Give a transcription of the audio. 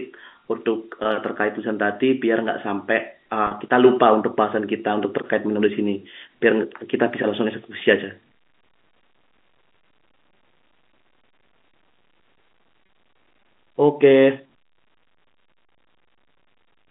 untuk ah, terkait tulisan tadi biar nggak sampai ah, kita lupa untuk bahasan kita untuk terkait menulis ini, biar kita bisa langsung eksekusi aja. Oke.